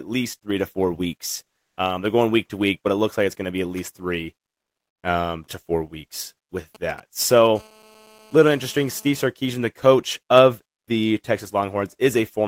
at least three to four weeks. Um, they're going week to week, but it looks like it's going to be at least three um, to four weeks with that. So, little interesting. Steve Sarkisian, the coach of the Texas Longhorns, is a former